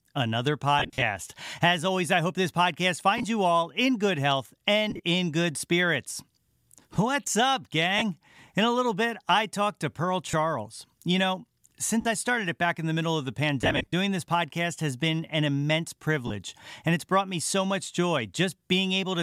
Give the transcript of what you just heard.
another podcast. As always, I hope this podcast finds you all in good health and in good spirits. What's up, gang? In a little bit, I talk to Pearl Charles. You know, since I started it back in the middle of the pandemic, doing this podcast has been an immense privilege, and it's brought me so much joy just being able to